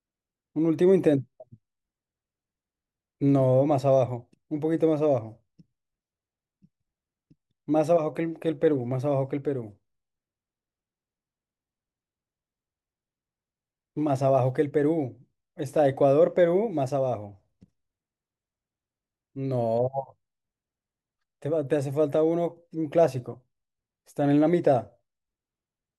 Un último intento. No, más abajo, un poquito más abajo. Más abajo que el, que el Perú, más abajo que el Perú. Más abajo que el Perú. Está Ecuador, Perú, más abajo. No, te, va- te hace falta uno, un clásico. Están en la mitad,